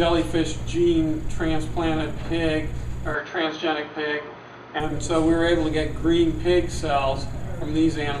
jellyfish gene transplanted pig or transgenic pig, and so we were able to get green pig cells from these